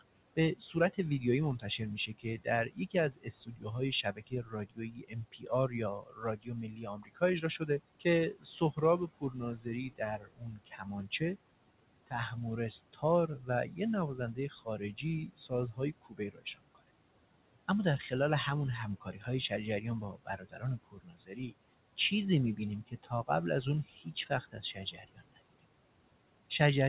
به صورت ویدیویی منتشر میشه که در یکی از استودیوهای شبکه رادیویی آر یا رادیو ملی آمریکا اجرا شده که سهراب پورناظری در اون کمانچه تحمورس تار و یه نوازنده خارجی سازهای کوبه را اجرا میکنه اما در خلال همون همکاری های شجریان با برادران پورناظری چیزی میبینیم که تا قبل از اون هیچ وقت از شجریان ندیدیم. شجریان